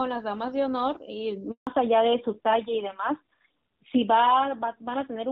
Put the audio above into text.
con las damas de honor, y más allá de su talla y demás, si va, va- van a tener